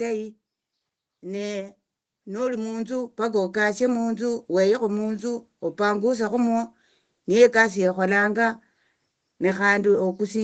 indayi nehe noli munthu paka okasie munthu weyekho munthu opangusekhomo niyo ekasi yekholanga nekhandi okusinjiakhu